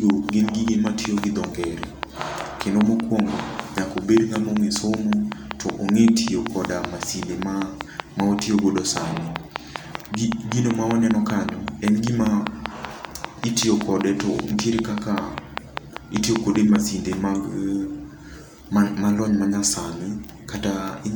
gin gik matiyo gi dho ngere. Kendo mokuongo nyaka obed ng'ama ong'eyo somo kendo ong'e tiyo gi masinde ma watiyogo sani. Gino ma waneno kanyo nitie kaka itiyo kode e masinde ma lony manyasani itiyo